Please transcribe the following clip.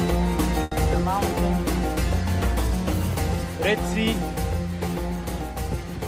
let This